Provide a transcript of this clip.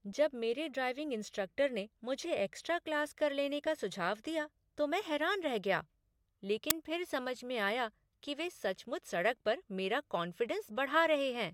जब मेरे driving instructor ने मुझे एक्स्ट्रा क्लास कर लेने का सुझाव दिया तो मैं हैरान रह गया। लेकिन फिर समझ में आया कि वे सचमुच सड़क पर मेरा कॉन्फिडेंस बढ़ा रहे हैं।